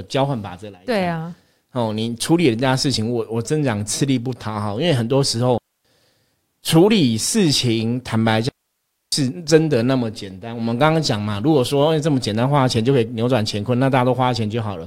交换法则来。对啊。哦，你处理人家事情，我我真讲吃力不讨好，因为很多时候处理事情，坦白讲是真的那么简单。我们刚刚讲嘛，如果说这么简单，花钱就可以扭转乾坤，那大家都花钱就好了。